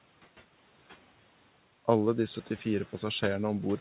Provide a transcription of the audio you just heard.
Alle de 74 passasjerne om bord